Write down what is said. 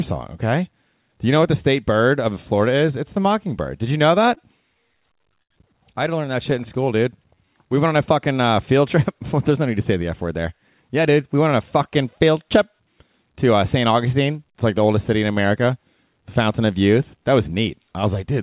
song. Okay, do you know what the state bird of Florida is? It's the mockingbird. Did you know that? I had to learn that shit in school, dude. We went on a fucking uh, field trip. There's no need to say the f word there. Yeah, dude, we went on a fucking field trip to uh, St. Augustine. It's like the oldest city in America the Fountain of Youth. That was neat. I was like, dude,